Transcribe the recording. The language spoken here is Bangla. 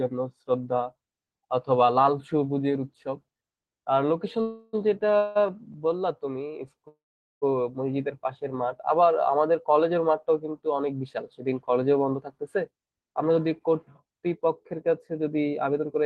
জন্য শ্রদ্ধা অথবা লাল সবুজের উৎসব আর লোকেশন যেটা বললা তুমি ইফকো মসজিদের পাশের মাঠ আবার আমাদের কলেজের মাঠটাও কিন্তু অনেক বিশাল সেদিন কলেজেও বন্ধ থাকতেছে আমরা যদি কর্তৃপক্ষের কাছে যদি আবেদন করে